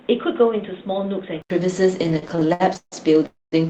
it could go into small nooks and crevices in a collapsed building